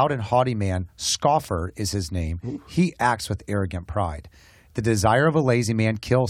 and haughty man, scoffer is his name. He acts with arrogant pride. The desire of a lazy man kills